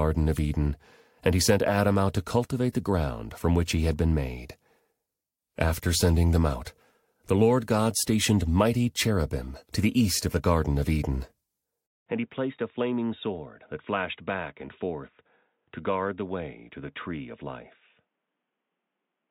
Garden of Eden, and he sent Adam out to cultivate the ground from which he had been made. After sending them out, the Lord God stationed mighty cherubim to the east of the Garden of Eden. And he placed a flaming sword that flashed back and forth to guard the way to the tree of life.